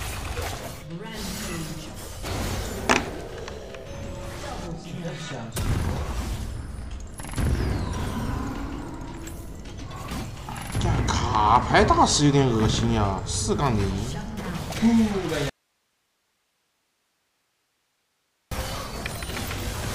开大是有点恶心呀，四杠零。